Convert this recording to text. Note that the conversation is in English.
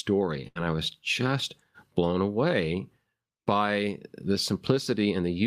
story. And I was just blown away by the simplicity and the